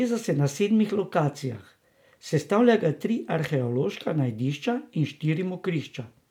se na sedmih lokacijah, sestavljajo ga tri arheološka najdišča in štiri mokrišča.